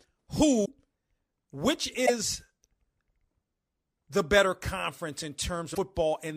who, which is the better conference in terms football and